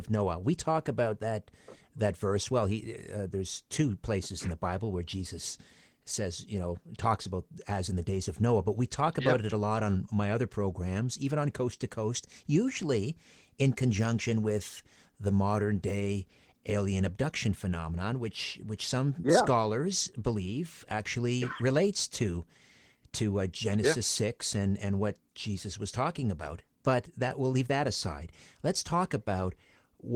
of Noah. We talk about that that verse. Well, he uh, there's two places in the Bible where Jesus says, you know, talks about as in the days of Noah, but we talk about yep. it a lot on my other programs, even on Coast to Coast, usually in conjunction with the modern day alien abduction phenomenon, which which some yeah. scholars believe actually relates to to uh, Genesis yeah. six and and what Jesus was talking about. But that we'll leave that aside. Let's talk about